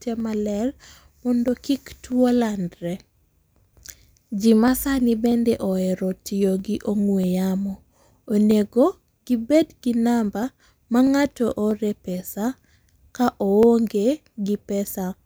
maber mondo kik tuwo landre. ji ma sani bende ohero tiyo gi ong'we yamo, onego gibed gi namba ma ng'ato ore pesa ka oonge gi pesa